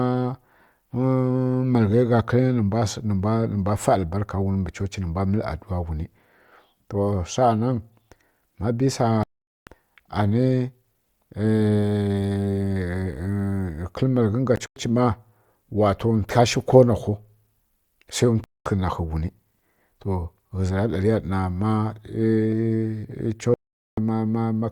malngya nǝ mbwa fǝ albarka ghun mbǝ chochi nǝa mǝlli nǝ mbwa mǝl aduwa ka ghuni to saanan ma bisa ani ma kǝlǝ malghǝ nga chochi ˈma tǝghǝnva shu sai nǝ ntwa sǝghǝ nakhǝ ghuni ma kǝlǝ malǝ